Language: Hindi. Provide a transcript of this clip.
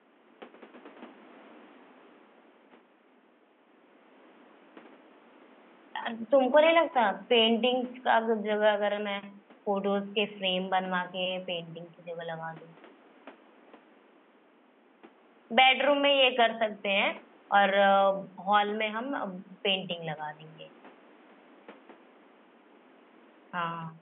यार, तुमको नहीं लगता पेंटिंग्स का जगह अगर मैं फोटोज के फ्रेम बनवा के पेंटिंग की जगह लगा दूँ बेडरूम में ये कर सकते हैं और हॉल में हम पेंटिंग लगा देंगे हाँ